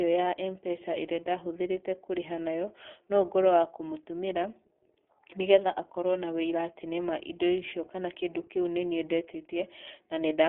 ya M-Pesa ĩrĩa ndahũthĩrĩte kũrĩha nayo, no ngorwo wa kũmũtũmĩra, nĩgetha akorwo na wĩira atĩ nĩma indo icio kana kĩndũ kĩu nĩniĩ ndetĩtie, na nĩ